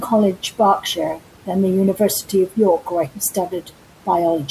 College, Berkshire, then the University of York, where he studied Biology.